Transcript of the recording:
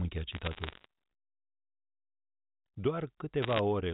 încheiat citatul. Doar câteva ore îl